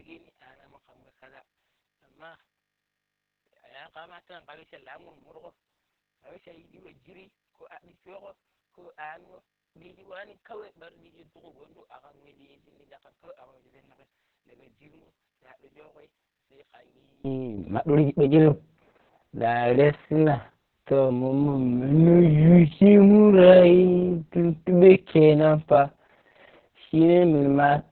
﻿murjeni anamon kamo waja aman yakamata kabiche lamoun kaɓiche yijuwe jiri ko ahadi shoko ko anumon ɗiji muanim kawei ɓarijugul togo gondo akan wenji wejinni caƙƙa kawai ari bijiko ɓenanbigwoi daga njirimu yakojuaɗoi sei kan yii nin magurji dijirim ɗa rasina ka memonu wujii shimu kain tuntuɓe kenan fa shina mina